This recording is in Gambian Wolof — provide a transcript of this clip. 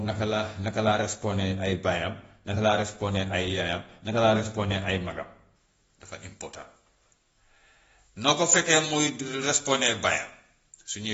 naka la, naka laa respond(ee) ay baayam, naka laa respond(ee) ay yaayam, naka laa respond(ee) ay magam, dafa important. Noo ko fekkee muy respond(ee) baayam, su ñëwee